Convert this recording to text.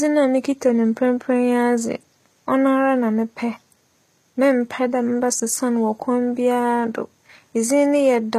dzin a mekita no mprɛmprɛ yi ara dze, ͻnoara na mepɛ. Memmpɛ dɛ mebɛsesa no wͻ kwan biara do. Edzin no yɛ